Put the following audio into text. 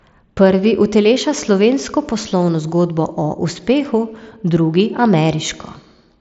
Prvi uteleša slovensko poslovno zgodbo o uspehu, drugi ameriško.